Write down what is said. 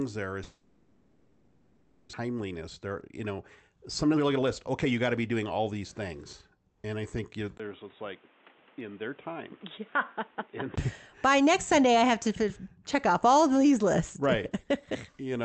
there is timeliness. There, you know, sometimes we look at a list. Okay, you got to be doing all these things, and I think you know, there's it's like in their time. Yeah. By next Sunday, I have to f- check off all of these lists. Right. you